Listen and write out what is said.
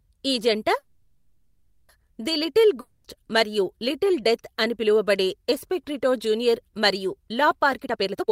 ఈ జంట the little మరియు లిటిల్ డెత్ అని పిలవబడే ఎస్పెక్ట్రిటో జూనియర్ మరియు లా పార్కిటా పేర్లతో